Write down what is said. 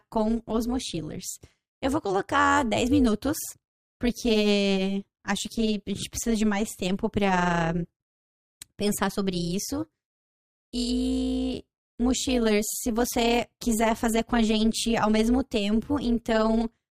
com os mochilers. Eu vou colocar 10 minutos, porque acho que a gente precisa de mais tempo para pensar sobre isso. E Mochilers, se você quiser fazer com a gente ao mesmo tempo, então